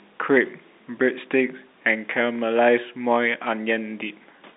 Crepe Breadsticks and Caramelized Maui Onion Dip